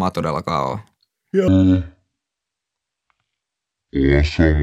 todellakaan ole. Joo. Olen samaa